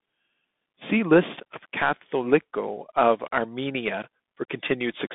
See List of Catholicoi of Armenia for continued